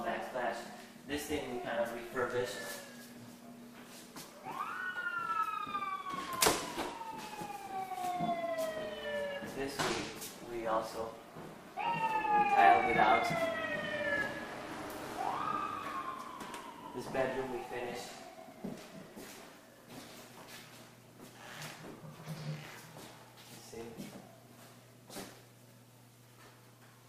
backsplash. This thing we kind of refurbished. this we, we also we tiled it out. This bedroom we finished.